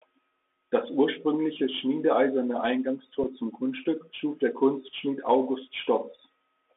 Das ursprüngliche schmiedeeiserne Eingangstor zum Grundstück schuf der Kunstschmied August Stotz.